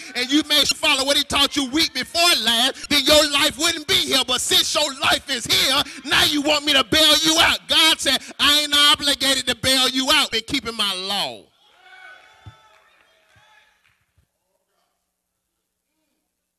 and you made follow what he taught you week before last, then your life wouldn't be here. But since your life is here, now you want me to bail you out. God said, I ain't obligated to bail you out been keeping my law.